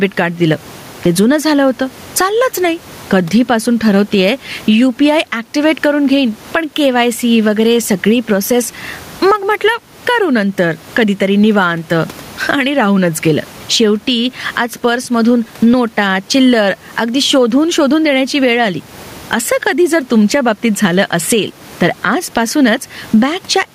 card दिलं ते जुनं झालं होतं चाललंच नाही कधीपासून ठरवतेय आय ऍक्टिव्हेट करून घेईन पण केवायसी वगैरे सगळी प्रोसेस मग म्हटलं करू नंतर कधीतरी निवांत आणि राहूनच गेलं शेवटी आज पर्समधून नोटा चिल्लर अगदी शोधून शोधून देण्याची वेळ आली असं कधी जर तुमच्या बाबतीत झालं असेल तर आजपासूनच बॅगच्या